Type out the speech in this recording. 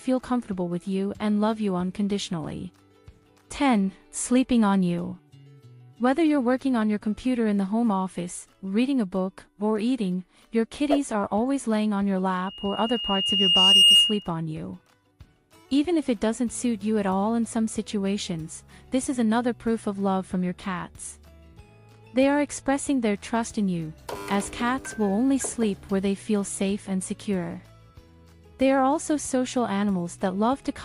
feel comfortable with you and love you unconditionally. 10. Sleeping on you. Whether you're working on your computer in the home office, reading a book, or eating, your kitties are always laying on your lap or other parts of your body to sleep on you. Even if it doesn't suit you at all in some situations, this is another proof of love from your cats. They are expressing their trust in you, as cats will only sleep where they feel safe and secure. They are also social animals that love to